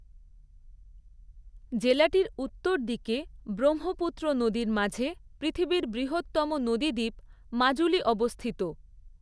জেলাটির উত্তর দিকে, ব্রহ্মপুত্র নদীর মাঝে পৃথিবীর বৃহত্তম নদীদ্বীপ মাজুলী অবস্থিত।